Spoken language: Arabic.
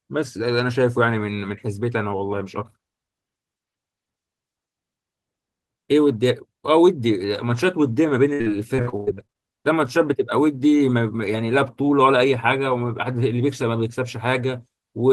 بس ده انا شايفه يعني من من حسبتي انا والله مش اكتر ايه ودي اه ودي ماتشات وديه ما بين الفرق وكده ده ماتشات بتبقى ودي ما ما- يعني لا بطوله ولا اي حاجه وما بيبقى حد اللي بيكسب ما بيكسبش حاجه